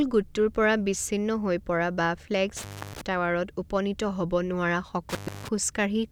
গোটটোৰ পৰা বিচ্ছিন্ন হৈ পৰা বা ফ্লেগষ্টাফ টাৱাৰত উপনীত হ'ব নোৱাৰাসকলেও খোজকাঢ়ি